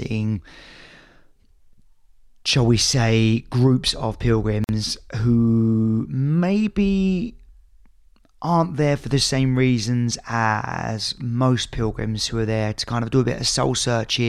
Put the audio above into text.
shall we say, groups of pilgrims who maybe aren't there for the same reasons as most pilgrims who are there to kind of do a bit of soul searching